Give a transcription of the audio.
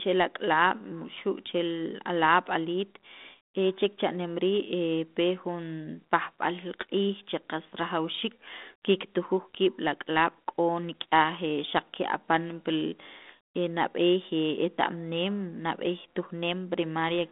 che li ak'alaab' xu' chel alaab' aliit, e chek cha'nem rii' pe jun pajb'al q'iij che qas rajawxiik kiktujuj kiib' li ak'alaab'k'o nik'yaj xaq keapan pil nab'eey eta'mneem nab'eey tujneem primaria